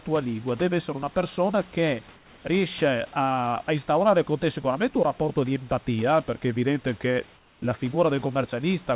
tua lingua, deve essere una persona che riesce a, a instaurare con te sicuramente un rapporto di empatia, perché è evidente che la figura del commercialista,